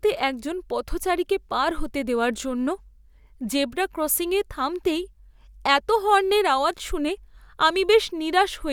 একজন পথচারীকে পার হতে দেওয়ার জন্য জেব্রা ক্রসিংয়ে থামতেই এতো হর্নের আওয়াজ শুনে আমি বেশ নিরাশ